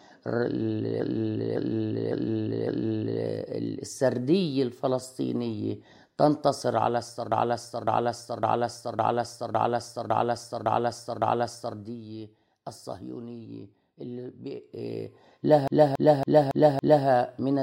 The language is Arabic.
السردية الفلسطينية تنتصر على السردية الصهيونية اللي لها من